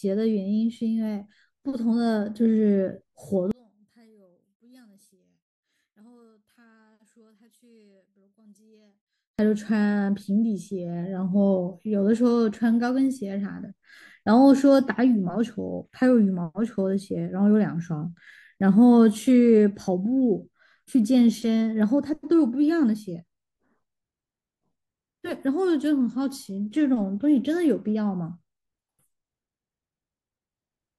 的原因是因为不同的就是活动，他有不一样的鞋。然后他说他去，比如逛街，他就穿平底鞋，然后有的时候穿高跟鞋啥的。然后说打羽毛球，他有羽毛球的鞋，然后有两双。然后去跑步、去健身，然后他都有不一样的鞋。对，然后我就觉得很好奇，这种东西真的有必要吗？